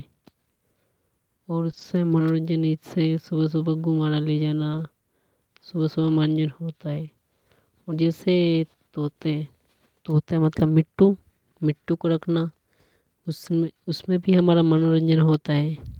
और उससे मनोरंजन जैसे सुबह सुबह घूमने ले जाना सुबह सुबह मनोरंजन होता है। जैसे तोते तोते मतलब मिट्ठू उसमें भी हमारा मनोरंजन होता है।